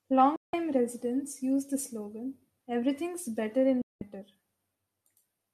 Longtime residents use the slogan "Everything's Better in Metter".